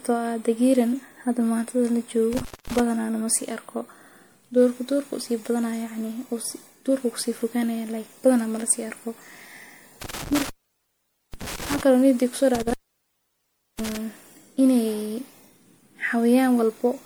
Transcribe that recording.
ah, deggeran maanta la joogo lama si arko . Duhurka ayuu sii badanayaa xawaayan walbo